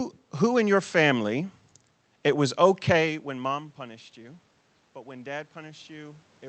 who in your family, it was okay when mom punished you, but when dad punished you, it was